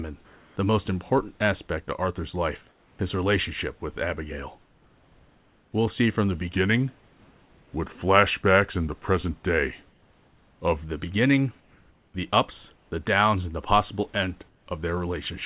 the most important aspect of Arthur's life his relationship with Abigail. We'll see from the beginning, with flashbacks in the present day, of the beginning, the ups, the downs, and the possible end of their relationship.